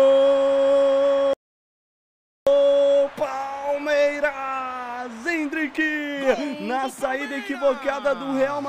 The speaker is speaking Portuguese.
do Palmeiras. Hendrick! Na saída equivocada do Real